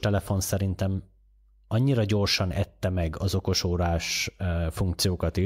telefon szerintem annyira gyorsan ette meg az okos órás e, funkciókat